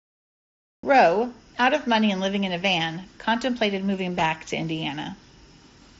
Roe, out of money and living in a van, contemplated moving back to Indiana.